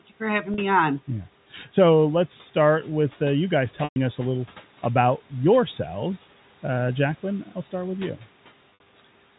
you for having me on. Yeah. So let's start with uh, you guys telling us a little about yourselves. Uh, Jacqueline, I'll start with you.